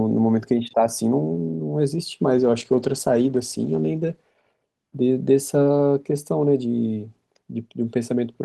no momento que a gente está assim, não, não existe mais. Eu acho que outra saída, assim, além da, de- dessa questão, né? De, de, de um pensamento